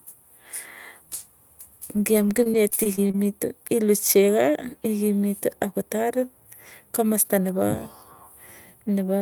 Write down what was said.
ngiam kimyeti ikimitu iluu chegoo ikimitu akotaret komasta nepoo, nepoo